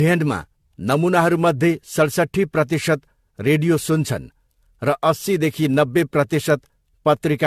अध्ययनमा, नमुनाहरूमध्ये सैँसट्ठी प्रतिशत रेडियो सुन्छन् र अस्सीदेखि नब्बे प्रतिशत पत्रिका